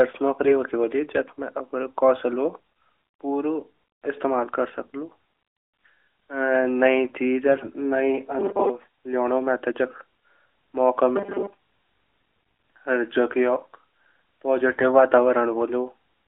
नौकरी वख वोली जख मैं अपरा कौशलों पुरु इस्तेमाल कर सक्लु अर नयी चीज़ अर नयु अनुभव ल्योनडो जख मैते मौका मिलु अर जख योक पॉजिटिव वातवरंड वोलु।